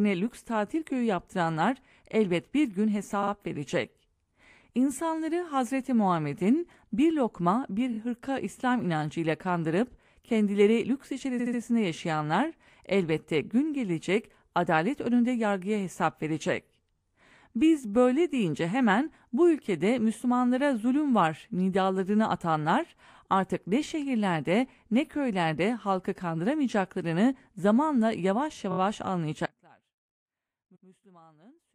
lüks tatil köyü yaptıranlar elbet bir gün hesap verecek. İnsanları Hazreti Muhammed'in bir lokma bir hırka İslam inancıyla kandırıp kendileri lüks içerisinde yaşayanlar elbette gün gelecek adalet önünde yargıya hesap verecek. Biz böyle deyince hemen bu ülkede Müslümanlara zulüm var nidalarını atanlar artık ne şehirlerde ne köylerde halkı kandıramayacaklarını zamanla yavaş yavaş anlayacaklar.